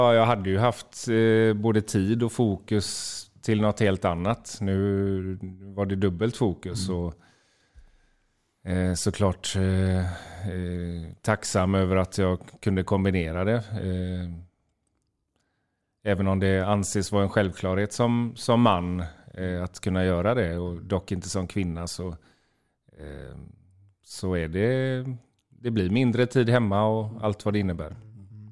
jag hade ju haft eh, både tid och fokus till något helt annat. Nu var det dubbelt fokus. Mm. Och, eh, såklart eh, eh, tacksam över att jag kunde kombinera det. Eh, även om det anses vara en självklarhet som, som man eh, att kunna göra det, och dock inte som kvinna, så, eh, så är det... Det blir mindre tid hemma och allt vad det innebär.